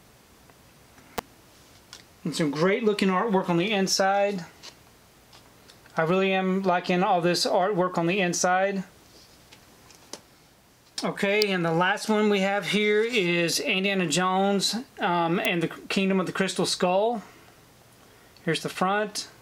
And some great looking artwork on the inside. I really am liking all this artwork on the inside. Okay, and the last one we have here is Indiana Jones um, and the Kingdom of the Crystal Skull. Here's the front,